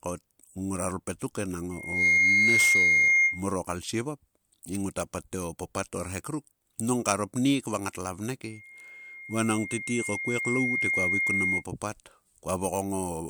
ko- ngora ro lpetuk enang o ngnues o-mor o kalsie vop he ngota pat te o papat o rhek ruk. nang karo pneik va ngatla vnek e. Vanang tete ko kue klaut he kua vaik kun mnam o papat. kua vokong o